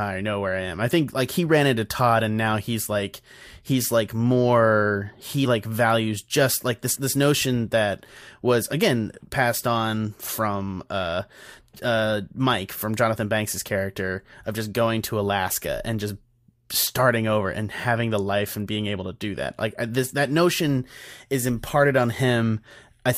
I know where I am. I think like he ran into Todd and now he's like he's like more he like values just like this this notion that was again passed on from uh uh, Mike from Jonathan Banks's character of just going to Alaska and just starting over and having the life and being able to do that. Like uh, this, that notion is imparted on him. I